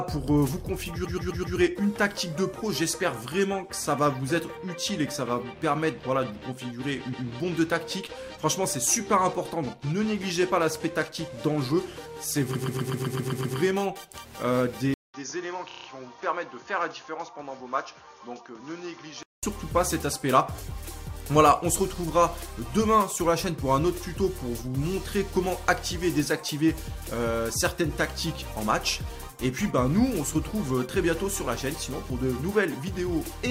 pour euh, vous configurer une tactique de pro, j'espère vraiment que ça va vous être utile et que ça va vous permettre voilà, de configurer une bombe de tactique. Franchement, c'est super important, donc ne négligez pas l'aspect tactique dans le jeu. C'est vraiment euh, des, éléments qui vont vous permettre de faire la différence pendant vos matchs. Donc ne négligez surtout pas cet aspect-là. Voilà, on se retrouvera demain sur la chaîne pour un autre tuto pour vous montrer comment activer et désactiver euh, certaines tactiques en match. Et puis ben nous on se retrouve très bientôt sur la chaîne sinon pour de nouvelles vidéos